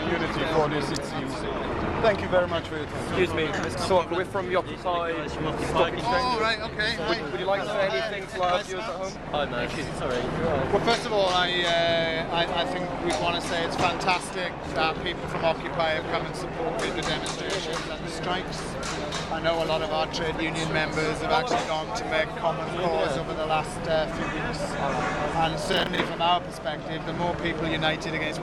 unity for this, it seems. Thank you very much for your time. Excuse me, So we're from the Occupy Stock Exchange. Oh, right, okay. Would, would, you like to say anything to our viewers at home? Oh, no, sorry. Well, first of all, I, uh, I, I, think we want to say it's fantastic that people from Occupy have come and supported the demonstrations and the strikes. I know a lot of our trade union members have actually gone to make common cause over the last uh, few weeks. And certainly from our perspective, the more people united against